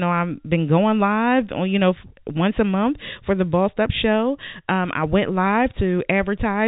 know, I've been going live, you know, once a month for the Bossed Up Show. Um, I went live to advertise